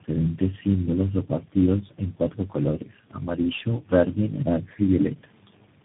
diferentes símbolos repartidos en cuatro colores: amarillo, verde, naranja y violeta.